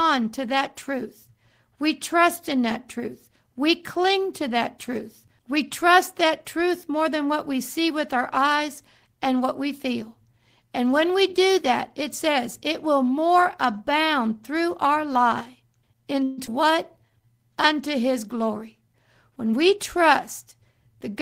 on to that truth. We trust in that truth. We cling to that truth. We trust that truth more than what we see with our eyes and what we feel. And when we do that, it says it will more abound through our lie into what? Unto his glory. When we trust the